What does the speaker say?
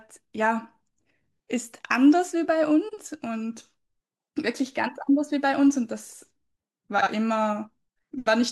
ja, ist anders wie bei uns und wirklich ganz anders wie bei uns. Und das war immer, war nicht